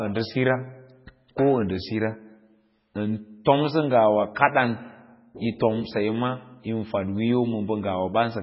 nda sira kon sira an tomsa ngwa kadan yi tom saye ma yin fadwiiyo ma mba ngawa an